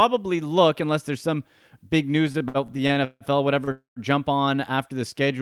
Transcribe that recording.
probably look unless there's some big news about the NFL, whatever. Jump on after the schedule